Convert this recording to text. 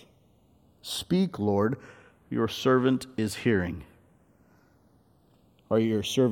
Speak, Lord, your servant is hearing, or your servant